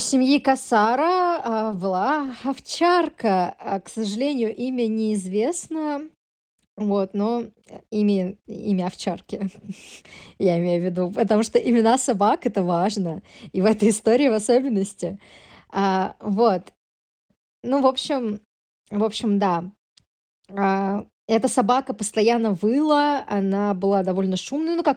семьи Касара а, была овчарка. А, к сожалению, имя неизвестно. Вот, но имя, имя овчарки, я имею в виду, потому что имена собак — это важно, и в этой истории в особенности. А, вот. Ну, в общем, в общем, да. А, эта собака постоянно выла, она была довольно шумная, ну, как